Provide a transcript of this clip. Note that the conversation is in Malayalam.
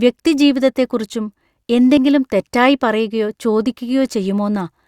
വ്യക്തിജീവിതത്തെ കുറിച്ചും എന്തെങ്കിലും തെറ്റായി പറയുകയോ ചോദിക്കുകയോ ചെയ്യുമോന്നാ